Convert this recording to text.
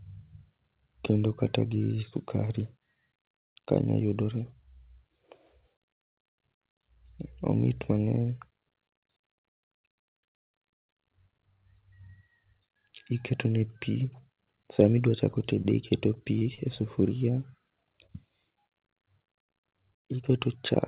kendo kata gi sukari ka nya yudore. Omit mang'eny, iketo ne pii sama idwa chako tede iketo ne pii e sufuria ,iketo chak